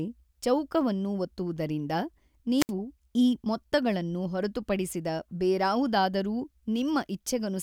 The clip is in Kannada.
ಚೌಕವನ್ನು ಒತ್ತುವುದರಿಂದ ನೀವು ಈ ಮೊತ್ತಗಳನ್ನು ಹೊರತುಪಡಿಸಿದ ಬೇರಾವುದಾದರೂ ನಿಮ್ಮ